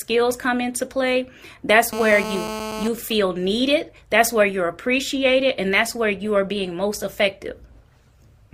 skills come into play that's where you you feel needed that's where you're appreciated and that's where you are being most effective